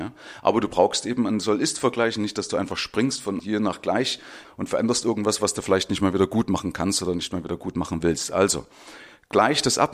Ja? Aber du brauchst eben einen Soll-Ist-Vergleich, nicht, dass du einfach springst von hier nach gleich und veränderst irgendwas, was du vielleicht nicht mal wieder gut machen kannst oder nicht mal wieder gut machen willst. Also, gleich das ab